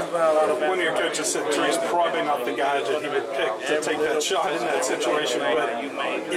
One of your coaches said Tree's probably not the guy that he would pick to take that shot in that situation. But